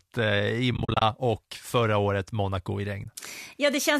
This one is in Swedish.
eh, Imola och förra året Monaco i regn. Ja, det känns